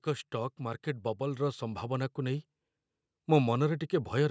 ଏକ stock market ବବଲ୍‌ର ସମ୍ଭାବନାକୁ ନେଇ ମୋ ମନରେ ଟିକେ ଭୟ